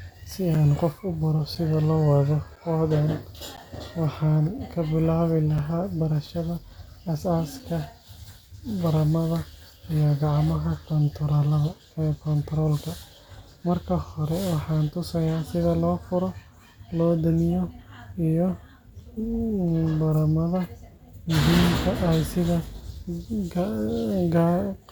Si aan qof u baro sida loo wado qodaan excavator, waxaan ka bilaabi lahaa barashada aasaaska badhamada iyo gacmaha kontaroolka. Marka hore, waxaan tusayaa sida loo furo, loo damiyo, iyo badhamada muhiimka ah sida